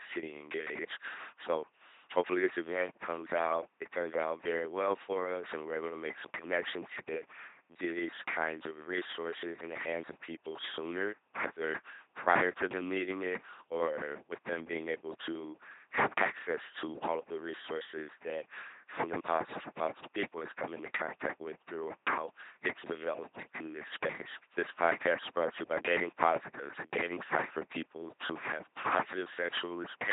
STD Engage. So hopefully this event comes out, it turns out very well for us, and we're able to make some connections to get these kinds of resources in the hands of people sooner, either prior to them needing it or with them being able to have access to all of the resources that something positive for positive people has come into contact with throughout its development in this space. This podcast is brought to you by Dating Positives, a dating site for people to have positive sexual